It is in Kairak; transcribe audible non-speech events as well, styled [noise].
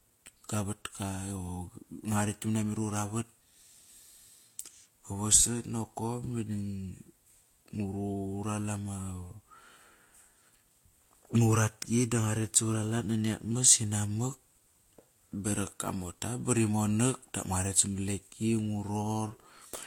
vatka. [unintelligible] Ngua rakt giam namet ura vat, vasat nokop. [unintelligible] Ngu ral ama uratki da ngua ret savar alat nani atmas inamak berak gua mota bari monak dap ngua ret samat lekti ngu ror.